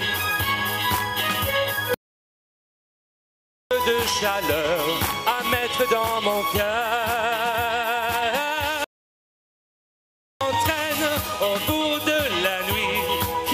peu de chaleur à mettre dans mon cœur. m'entraîne au bout de la nuit,